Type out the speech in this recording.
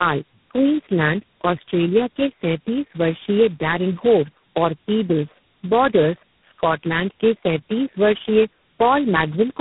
Queensland, Australia के सैंतीस वर्षीय डैरेन होर और पीबल्स, बॉर्डर्स, स्कॉटलैंड के सैंतीस वर्षीय पॉल मैग्विन को